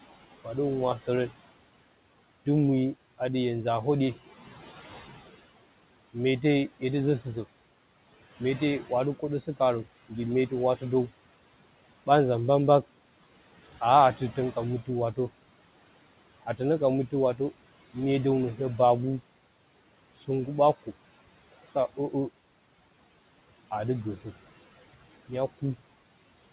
maɗə humwa sərən dɨ mwi ati hye nza hwoɗye meete hyedɨ zə sɨsə meete hwa dɨ kwoɗəsəkaarə nggi meetɨ watɨdəw ɓa nza mbak mbak a ati tən ka mwittɨ watə a tənə ka mwittɨ watə myedəw nə yə baagu, stagngu ɓa kwo mya sa ə'ə a adɨ gəsə mya ku,